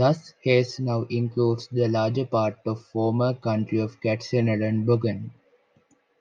Thus, Hesse now includes the larger part of former county of Katzenelnbogen.